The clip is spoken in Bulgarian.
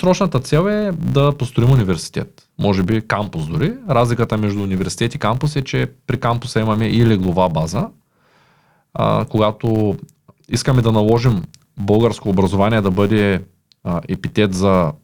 средносрочната цел е да построим университет. Може би кампус дори. Разликата между университет и кампус е, че при кампуса имаме и леглова база. А, когато искаме да наложим българско образование да бъде а, епитет за